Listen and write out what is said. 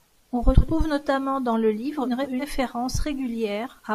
On retrouve notamment dans le livre une référence régulière à